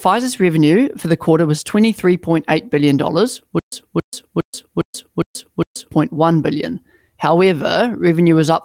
Pfizer's revenue for the quarter was $23.8 billion, which $24.1 billion. However, revenue was up